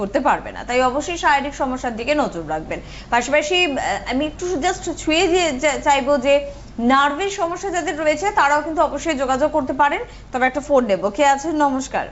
করতে পারবে না তাই অবশ্যই শারীরিক সমস্যার দিকে নজর রাখবেন পাশাপাশি আমি একটু জাস্ট ছুঁয়ে দিয়ে চাইবো যে নার্ভের সমস্যা যাদের রয়েছে তারাও কিন্তু অবশ্যই যোগাযোগ করতে পারেন তবে একটা ফোন নেব কে আছেন নমস্কার